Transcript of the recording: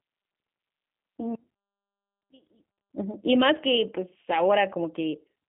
Mm. Y, y, ujú, y más que pues ahora como que